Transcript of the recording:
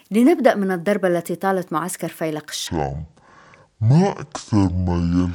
لنبدأ من الضربة التي طالت معسكر فيلق الشام ما أكثر ما